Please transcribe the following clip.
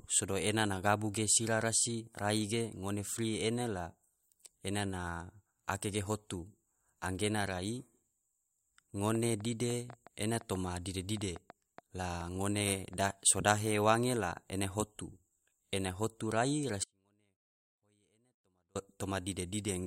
sodo ena na magabu ge sira rasi rai ge ngone fri ena la ena na ake ge hotu angena rai ngone dide ena toma dide dide la ngone sodahe wange la ene hotu, ene hotu rai rasi toma dide dide